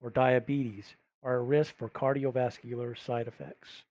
or diabetes are at risk for cardiovascular side effects.